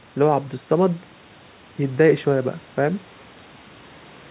اللي هو عبد الصمد يتضايق شوية بقى فاهم